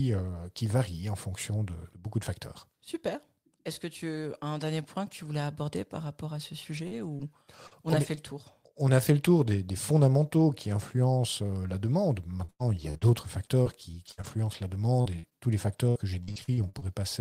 euh, qui varient en fonction de, beaucoup de facteurs. Super. Est-ce que tu as un dernier point que tu voulais aborder par rapport à ce sujet ou on oh, a fait le tour on a fait le tour des, fondamentaux qui influencent euh, la demande. Maintenant, il y a d'autres facteurs qui, influencent la demande et tous les facteurs que j'ai décrits, on pourrait passer